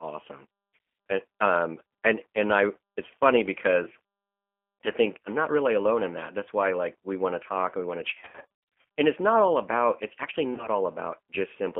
awesome and um and and i it's funny because to think i'm not really alone in that that's why like we want to talk and we want to chat and it's not all about it's actually not all about just simply